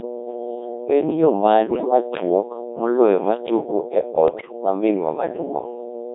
En yo mane machuok moloyo ma chopo e ot ma minwa maduong'